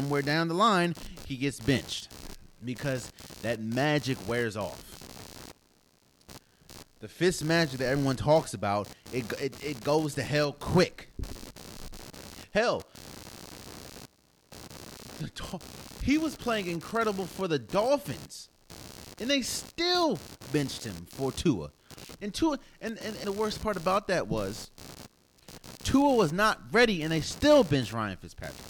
somewhere down the line he gets benched because that magic wears off the fist magic that everyone talks about it, it it goes to hell quick Hell, the Dol- he was playing incredible for the Dolphins, and they still benched him for Tua. And Tua, and, and, and the worst part about that was Tua was not ready, and they still benched Ryan Fitzpatrick.